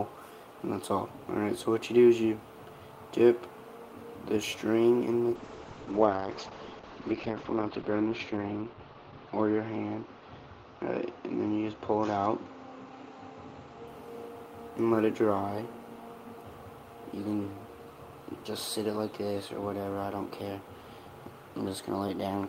and that's all. Alright, so what you do is you dip the string in the wax. Be careful not to burn the string or your hand. All right, and then you just pull it out and let it dry. You can just sit it like this or whatever, I don't care. I'm just going to lay it down